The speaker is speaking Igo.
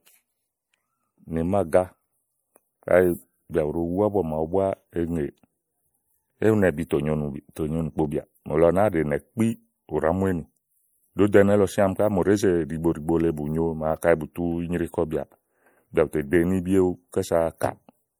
nì máàgá kayi bìà bù ɖo wu ábua màaɖu búá eŋèè, éwunabìi tò nyo ìnùkpo bìàà bìà bàáa ɖè ìnɛ̀ kpíí bìà bù ɖàá mu èni ɖòó ɖo ɛnɛ̃ lɔ síã àámi mòɖèézè le bùnyo kaɖi bùtu inyre kɔbiàà, bìà bù tè de inìbiéwu kása kàà.